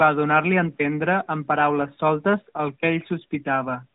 a donar-li a entendre amb paraules soltes el que ell sospitava.